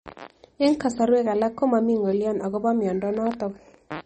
Eng'kasarwek alak ko mami ng'alyo akopo miondo notok